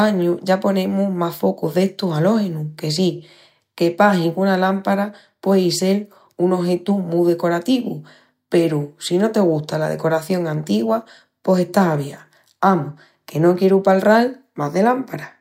qu'ogañu ya ponemus más focus d'estus alógenus. Que sí, que pahi qu'una lámpara puei sel un ojetu mu decorativu peru si no te gusta la decoración antigua pos estás aviá. Amus, que no quieru palral más de lámparas!